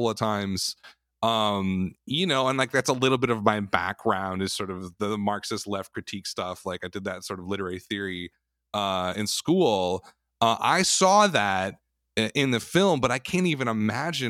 of times um you know and like that's a little bit of my background is sort of the marxist left critique stuff like I did that sort of literary theory uh in school. Uh, I saw that in the film, but I can't even imagine